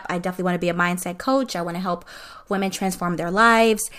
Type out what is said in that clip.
I definitely want to be a mindset coach. I want to help women transform their lives.